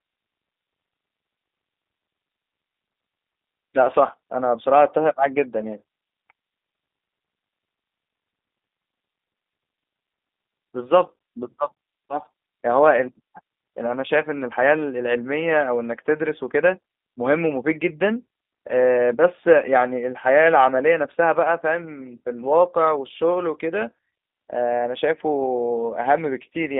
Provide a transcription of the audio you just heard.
لا صح أنا بصراحة أتفق معاك جدا يعني بالظبط بالظبط صح يعني هو ال... ال- أنا شايف إن الحياة ال- العلمية أو إنك تدرس وكده مهم ومفيد جدا آه، بس يعني الحياة العملية نفسها بقى فاهم في الواقع والشغل وكده آه، انا شايفه اهم بكتير